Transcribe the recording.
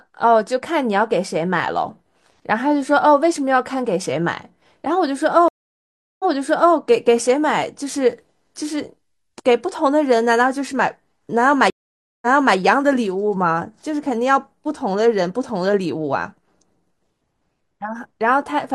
哦，就看你要给谁买喽。然后他就说，哦，为什么要看给谁买？然后我就说，哦，给给谁买，就是就是给不同的人，难道就是买，难道买一样的礼物吗？就是肯定要不同的人，不同的礼物啊。然后然后他反